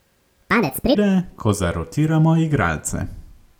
Padec pride, ko zarotiramo igralce.